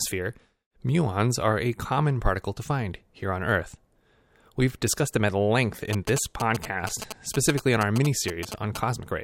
atmosphere, muons are a common particle to find here on Earth. We've discussed them at length in this podcast, specifically on our mini-series on cosmic